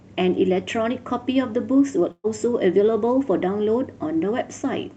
an electronic copy of the books will also available for download on the website